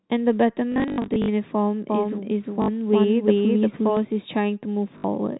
and the betterment of the uniform is one way the police force is trying to move forward